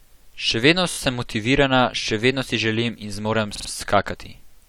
Še vedno sem motivirana, še vedno si želim in zmorem skakati.